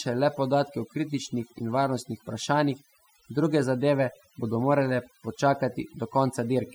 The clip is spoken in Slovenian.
slišali le podatke o kritičnih in varnostnih vprašanjih, druge zadeve bodo morale počakati do konca dirke.